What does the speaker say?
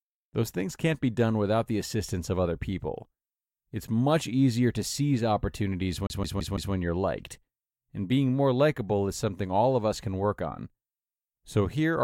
those things can't be done without the assistance of other people. It's much easier to seize opportunities when you're liked. And being more likable is something all of us can work on. So, here are